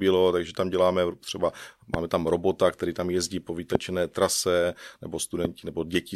líbilo, takže tam děláme třeba Máme tam robota, který tam jezdí po vytečené trase, nebo studenti nebo děti